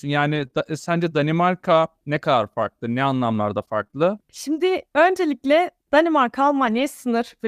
Yani da, e, sence Danimarka ne kadar farklı? Ne anlamlarda farklı? Şimdi öncelikle Danimarka Almanya'ya sınır